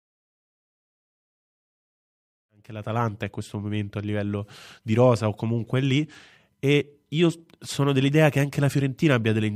e soprattutto Napoli sono superiori, secondo me anche l'Atalanta è in questo momento a livello di rosa o comunque lì e io sono dell'idea che anche la Fiorentina abbia delle